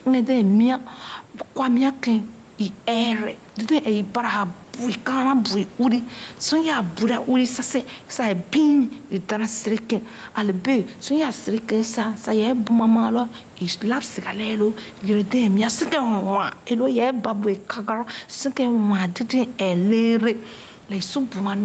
ɛghe dɛɛ nya kwa nya kèn i ɛɛrɛ dèdèn ẹɛn i para bui kaana bui uun sor yaa bui uur sa sèn sa ee dana sere kèn a le bee sor yaa serekèn sa sa yaa buma maa lo i lop siga lɛɛ loo yɛrɛ dee nya sen-kèn nwaa dèdèn ɛeh lɛɛ le lɛɛ i su buma nu